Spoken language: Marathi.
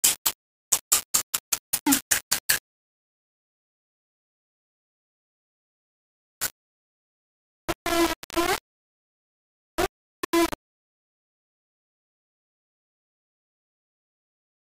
सगळ्यात पहिला आपल्याला हे घ्यायचं